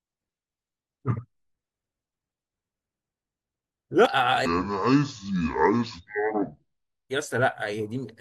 لا آه، يعني عايز عايز تعرف يا اسطى لا هي دي